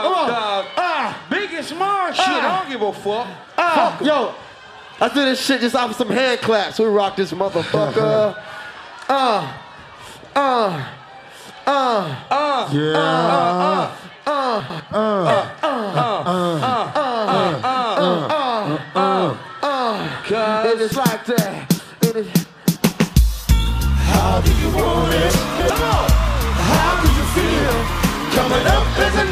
on. Ah, big and shit. I don't give a fuck. Ah, yo, I do this shit just off of some hand claps. We rock this motherfucker. uh, uh, uh, uh, yeah. uh, uh, uh.